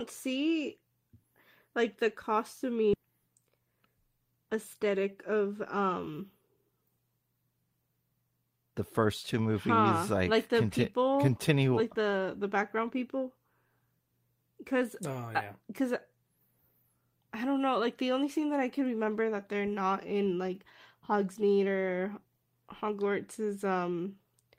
see like the costumey aesthetic of um the first two movies huh. like like the conti- people continue like the the background people because oh yeah because I, I don't know like the only thing that I can remember that they're not in like Hogsmeade or Hogwarts is um